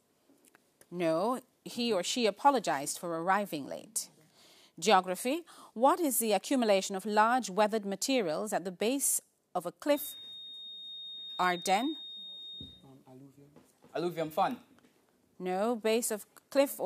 No, he or she apologized for arriving late. Geography, what is the accumulation of large weathered materials at the base of a cliff Ardenne. Um, alluvium. Alluvium fan. No, base of cliff or